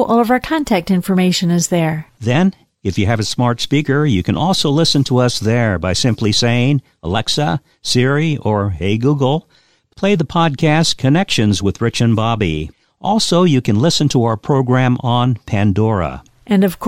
all of our contact information is there. Then, if you have a smart speaker, you can also listen to us there by simply saying, Alexa, Siri, or Hey Google, play the podcast Connections with Rich and Bobby. Also, you can listen to our program on Pandora. And of